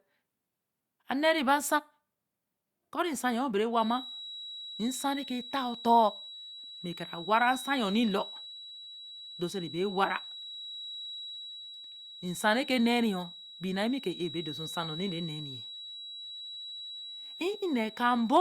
a nēe re ba nsan, kure nsan you nni bēa wama nsan ra ta oton maka ra ware nsan yoo nni tor do se re bea wa ra, nsa re ke nēe yōo, bi nāa mi kōo ēar dor so nsa re nēe nre, ē nēe ka nbor